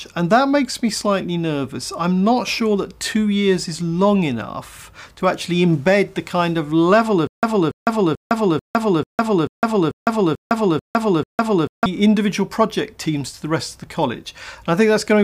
and that makes me slightly nervous. I'm not sure that two years is long enough to actually embed the kind of level of the individual project teams to the rest of the college. And I think that's going to